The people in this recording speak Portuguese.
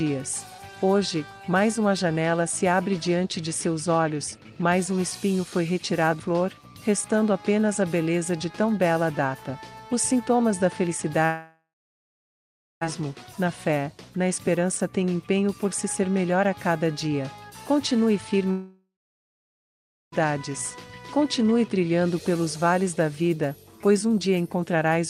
dias. Hoje, mais uma janela se abre diante de seus olhos, mais um espinho foi retirado flor, restando apenas a beleza de tão bela data. Os sintomas da felicidade otimismo, na fé, na esperança tem empenho por se ser melhor a cada dia. Continue firme verdades. Continue trilhando pelos vales da vida, pois um dia encontrarás